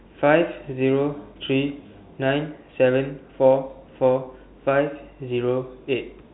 five Zero three nine seven four four five Zero eight